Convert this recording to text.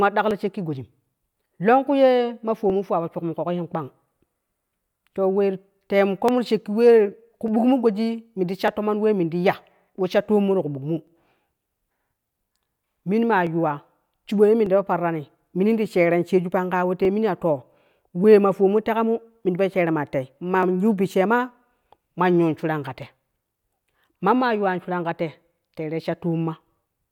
ma ɗaklo sheki gojin lonku ye ma fowon mu fuwa do shuk mu kogon kpang, to we ti teemokomu ti shekki we goji, ti shekki we men goji li ya we sha toomon, teemuko mu ti ku buk mu, men ma yuwa shebo ye men ta parreni mini ti sheron shiju pa ka tei lo we ma fowon mu tegamu min ta sheron tei ma yewu bi sheman, man yun shira ka tei man ma yuwa shira ka tei tere sha to ma,